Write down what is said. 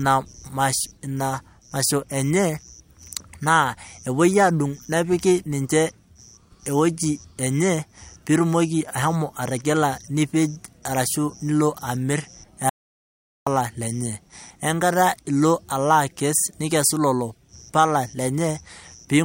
ina masho enye naa epuoi adung nepikita ninche eweji enye pee itumoki ashomo ategela nipej orashu ilo amir eeta pala lenye wenkata nilo akes nigelu lelo pala lenye pee